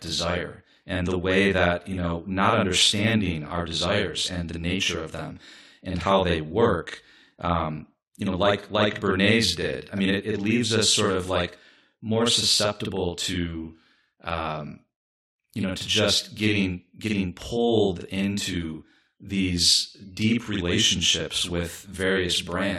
desire and the way that, you know, not understanding our desires and the nature of them and how they work, um, you know, like, like Bernays did. I mean, it, it leaves us sort of like more susceptible to, um, you know, to just getting, getting pulled into these deep relationships with various brands